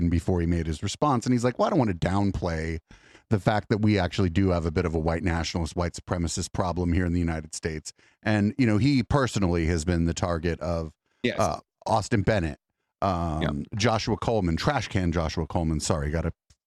before he made his response. And he's like, well, I don't want to downplay the fact that we actually do have a bit of a white nationalist, white supremacist problem here in the United States. And, you know, he personally has been the target of yes. uh, Austin Bennett, um, Joshua Coleman, trash can Joshua Coleman. Sorry, got to